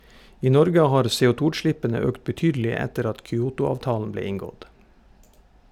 I Norge har CO2-utslippene økt betydelig etter at Kyoto-avtalen ble inngått.